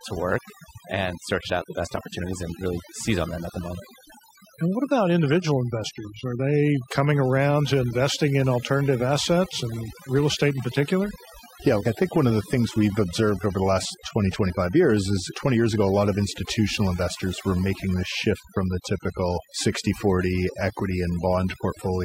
to work and search out the best opportunities and really seize on them at the moment. And what about individual investors? Are they coming around to investing in alternative assets and real estate in particular? Yeah, I think one of the things we've observed over the last 20, 25 years is 20 years ago, a lot of institutional investors were making this shift from the typical 60 40 equity and bond portfolio